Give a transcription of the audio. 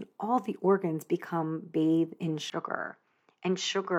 and all the organs become bathed in sugar. And sugar